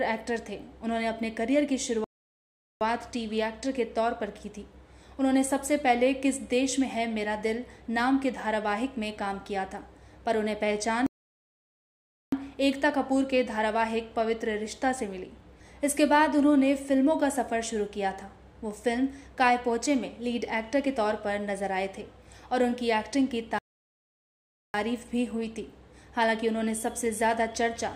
actor थे उन्होंने अपने करियर की शुरुआत टीवी एक्टर के तौर पर की थी उन्होंने सबसे पहले किस देश में है मेरा दिल नाम के धारावाहिक में काम किया था पर उन्हें पहचान एकता कपूर के धारावाहिक पवित्र रिश्ता से मिली इसके बाद उन्होंने फिल्मों का सफ़र शुरू किया था वो फिल्म काय पोचे में लीड एक्टर के तौर पर नजर आए थे और उनकी एक्टिंग की तारीफ भी हुई थी हालांकि उन्होंने सबसे ज़्यादा चर्चा